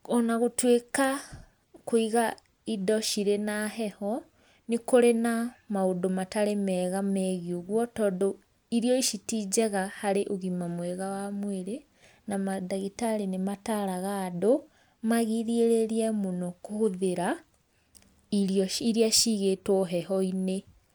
Ona gũtuĩka kũiga indo cirĩ na heho nĩ kũrĩ na maũndũ matarĩ mega megiĩ ũgũo, tondũ irio ici ti njega harĩ ũgĩma mwega wa mwĩrĩ na mandagĩtarĩ nĩ mataraga andũ magirĩrĩrie mũno kũhũthira irio irĩa cigĩtwo heho-inĩ.